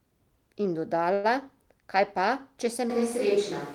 In dodala: 'Kaj pa, če sem nesrečna?